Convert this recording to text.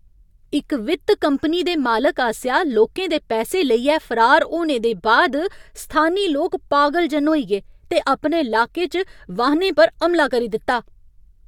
इक वित्त कंपनी दे मालक आसेआ लोकें दे पैसे लेइयै फरार होने दे बाद स्थानी लोक पागल जन होई गे ते अपने लाके च वाहनें पर हमला करी दित्ता।